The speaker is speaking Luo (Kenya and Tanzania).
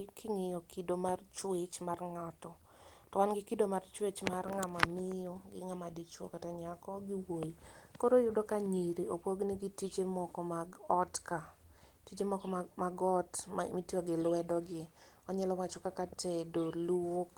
ing'iyo kido mar chwech mar ng'ato .To wan gi kido mar chwech mar ng'a ma miyo gi mar ng'a ma dichuo kata mar nyako gi wuoyi. koro iyudo ka nyiri opog ne gi tije mag ot ka tije moko mag ot mi itiyo gi lwedo gi, anyalo wacho kaka tedo, lwoko,